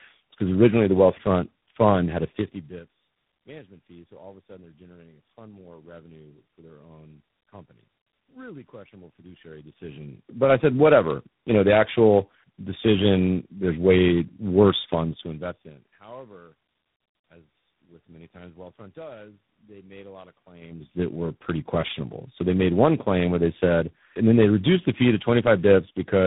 because originally the Wealthfront fund had a 50 bips management fee. So all of a sudden they're generating a ton more revenue for their own company. Really questionable fiduciary decision. But I said, whatever. You know, the actual decision. There's way worse funds to invest in. However, as with many times Wealthfront does, they made a lot of claims that were pretty questionable. So they made one claim where they said, and then they reduced the fee to 25 bips because